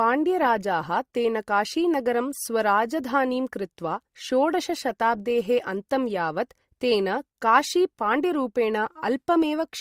पाण्ड्य राजाः तेनकाशीनगरं स्वराजधानीम् कृत्वा, षोडश शताब्देः अन्तं यावत् तेनकाशी पाण्ड्यरूपेण अल्पम् एव